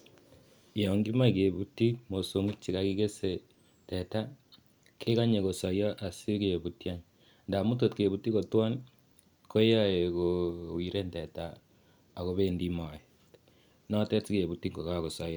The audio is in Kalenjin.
Yon kimochei kebutchi mosong'ik chikakikesei teta kekonyei kosoiyo asikeputchi amu tot keputchin koyoe kowiren teta akobendi moet.